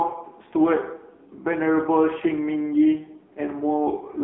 Toft Stewart Venerable Shi Ming Yi and Moulavi